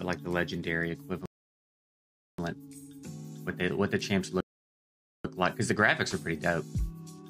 but like the legendary equivalent, what they what the champs look like, because the graphics are pretty dope.